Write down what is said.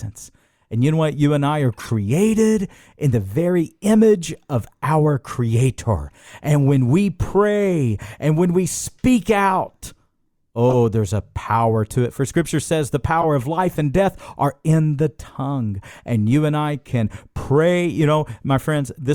And you know what? You and I are created in the very image of our Creator. And when we pray and when we speak out, Oh, there's a power to it. For scripture says the power of life and death are in the tongue. And you and I can pray. You know, my friends, this